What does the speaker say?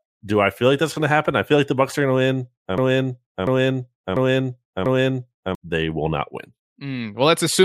do I feel like that's going to happen? I feel like the Bucks are going to win, and I'm they will not win. Mm, well, let's assume